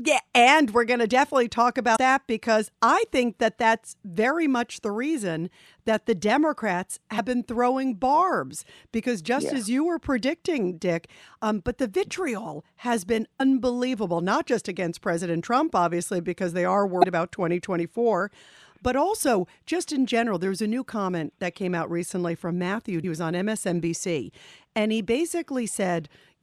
Yeah, and we're going to definitely talk about that because I think that that's very much the reason that the Democrats have been throwing barbs. Because just yeah. as you were predicting, Dick, um, but the vitriol has been unbelievable, not just against President Trump, obviously, because they are worried about 2024. But also, just in general, there was a new comment that came out recently from Matthew He was on MSNBC. And he basically said,